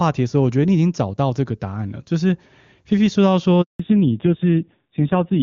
话题的时候，我觉得你已经找到这个答案了，就是菲菲说到说，实你就是行销自己，